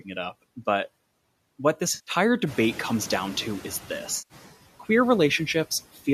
it up. But what this entire debate comes down to is this queer relationships,